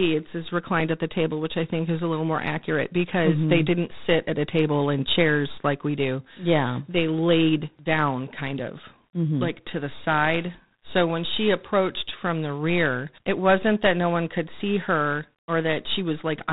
it says reclined at the table, which I think is a little more accurate because mm-hmm. they didn't sit at a table in chairs like we do. Yeah, they laid down, kind of mm-hmm. like to the side. So when she approached from the rear, it wasn't that no one could see her or that she was like